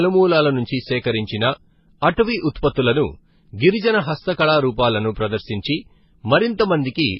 నములూలలనుంచి సేకరించిన అటవీ ఉత్పతులను, గిరిజన హస్తకళారూపాలను ప్రదర్శించి మరింతమందికి